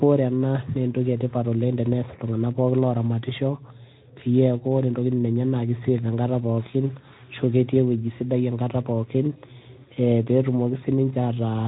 ore ena naa entoki etipat oleng tenes iltungank pookin looramatisho. peyie eeku ore ntokitin pookin enye naa ki safe enkata pookin, ashu ketii ewueji sidai enkata pookin, pee etumoki sii ninche ataa